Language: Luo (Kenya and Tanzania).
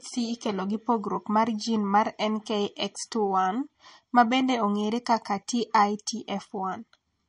ikelo gi pogruok mar gin mar NKX2 1. ma bende ong'ere kaka TITF1.